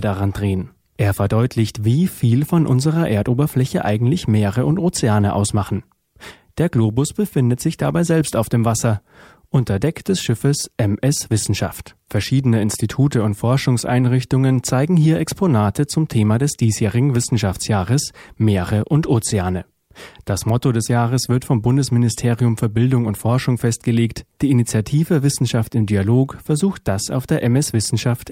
daran drehen. Er verdeutlicht, wie viel von unserer Erdoberfläche eigentlich Meere und Ozeane ausmachen. Der Globus befindet sich dabei selbst auf dem Wasser. Unter Deck des Schiffes MS Wissenschaft. Verschiedene Institute und Forschungseinrichtungen zeigen hier Exponate zum Thema des diesjährigen Wissenschaftsjahres Meere und Ozeane. Das Motto des Jahres wird vom Bundesministerium für Bildung und Forschung festgelegt. Die Initiative Wissenschaft im Dialog versucht das auf der MS Wissenschaft